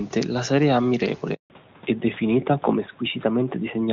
la serie è ammirevole ed definita come "squisitamente disegnata"